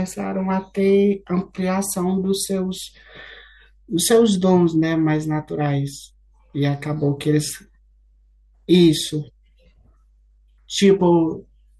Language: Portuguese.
começaram a ter ampliação dos seus dos seus dons, né, mais naturais. E acabou que eles isso, tipo,